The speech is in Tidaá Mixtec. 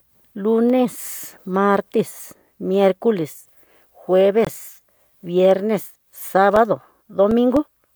Lunes, martes, miercoles, jueves, viernes, sabado, domingo.